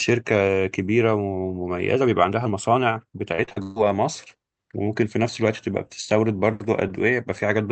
شركة كبيرة ومميزة بيبقى عندها المصانع بتاعتها جوه مصر وممكن في نفس الوقت تبقى بتستورد برضو أدوية يبقى في حاجات